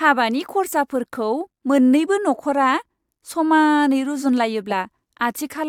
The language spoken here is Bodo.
हाबानि खरसाफोरखौ मोन्नैबो नख'रा समानै रुजुनलायोब्ला आथिखालाव